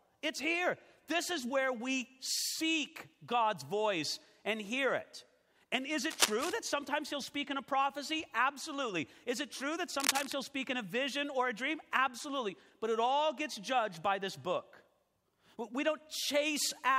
It's here. This is where we seek God's voice and hear it. And is it true that sometimes he'll speak in a prophecy? Absolutely. Is it true that sometimes he'll speak in a vision or a dream? Absolutely. But it all gets judged by this book. We don't chase